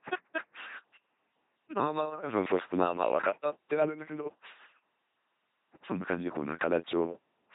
まあまあ、そうそうすると、まあまあ、わかったってなるんだけど、そんな感じでこう仲立ちを